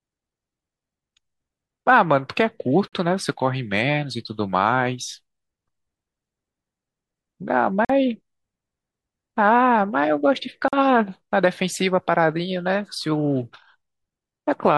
Ah, mano, porque é curto, né? Você corre menos e tudo mais. Ah, mas. Ah, mas eu gosto de ficar na defensiva paradinho, né? Se o. É